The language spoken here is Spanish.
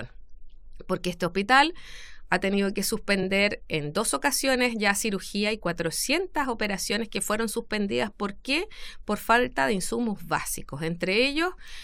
porque este hospital ha tenido que suspender en dos ocasiones ya cirugía y 400 operaciones que fueron suspendidas. ¿Por qué? Por falta de insumos básicos, entre ellos